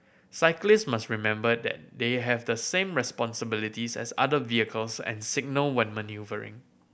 cyclists must remember that they have the same responsibilities as other vehicles and signal when manoeuvring